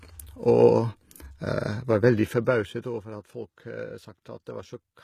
Og var veldig forbauset over at folk sagt at det var så